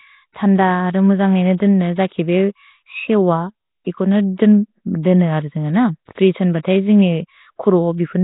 थन्द। अर मुजन्ग् ऐन देन। जकेबे क्सेव। इकोन देन अर जन्गन। फ्रिज् त्सन्बतै जिन्ग्ने। कुरू बिफुन्